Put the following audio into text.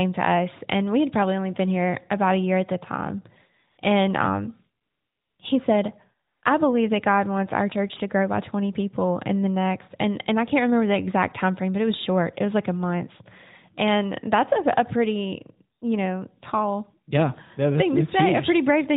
to us, and we had probably only been here about a year at the time, and um, he said. I believe that God wants our church to grow by 20 people in the next and and I can't remember the exact time frame, but it was short. It was like a month. And that's a, a pretty, you know, tall yeah, yeah this, thing to say, huge. a pretty brave thing